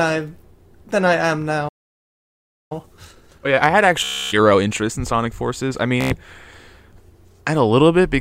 I than I am now. Oh yeah, I had actually zero interest in Sonic Forces. I mean, I had a little bit